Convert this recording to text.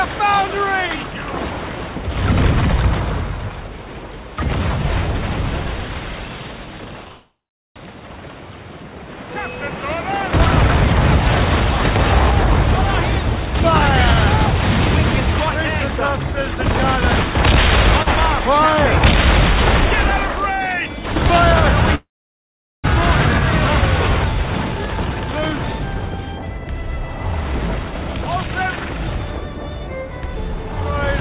Fire! Get out of range! Fire! Loot! All Rise